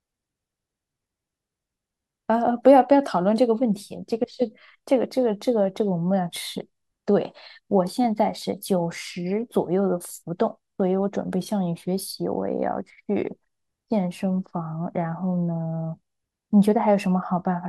呃，呃不要不要讨论这个问题，这个是这个这个这个这个我们要吃。对，我现在是九十左右的浮动，所以我准备向你学习，我也要去健身房。然后呢，你觉得还有什么好办法？